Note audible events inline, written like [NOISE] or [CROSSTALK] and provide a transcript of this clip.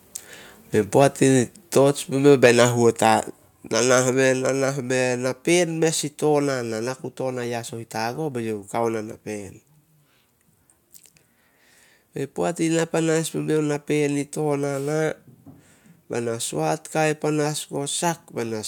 Be poat i torch pumiouh be na huo [UNINTELLIGIBLE] nanah meh-nana meh, napeen mes i toon ana. Na ku toon a yas to hitago be youh kao na napeen. Bei poat i na panas pumiouh i toon ana, bai na soat kai panas guo sak be na